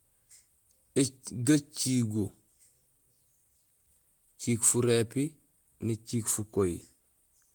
gacigo; éciik furépi, néciik fukoyi,